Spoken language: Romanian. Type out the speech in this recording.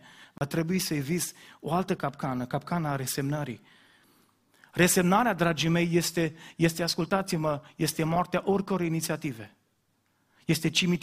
va trebui să eviți o altă capcană, capcana a resemnării. Resemnarea, dragii mei, este, este ascultați-mă, este moartea oricărei inițiative. Este cimitirul,